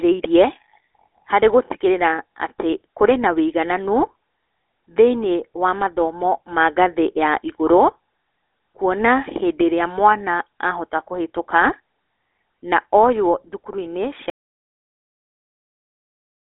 harĩ gũtigĩrĩra atĩ kũrĩ na ũigananu thĩinĩ wa mathomo ma ngathĩ ya igũrũ. Kuona hĩndĩ ĩrĩa mwana ahota kũhetũka na oywo thukuru-inĩ cia